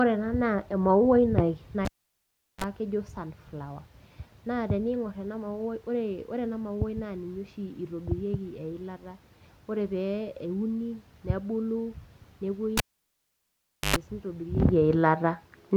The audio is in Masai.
Ore enaa emauai najo kejo sunflower naa teniinkor ena mauai ore ena mauai naa ninye oshi itobirieki eilata. Ore pee euni nebulu nepoi nitobirieki eilata.